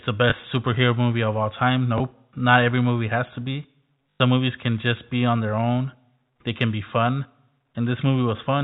the best superhero movie of all time. Nope. Not every movie has to be. Some movies can just be on their own, they can be fun. And this movie was fun,